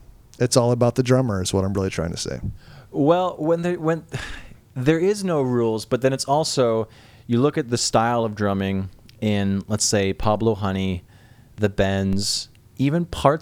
it's all about the drummer, is what I'm really trying to say. Well, when when there is no rules, but then it's also you look at the style of drumming in, let's say, Pablo Honey, the Bends, even parts